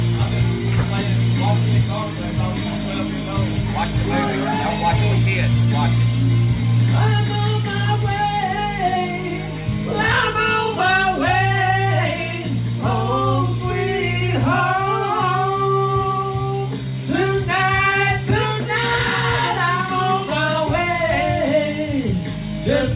Watch the movie. Don't watch it with kids. Watch it. Just